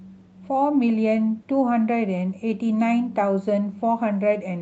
four million two hundred and eighty nine thousand four hundred and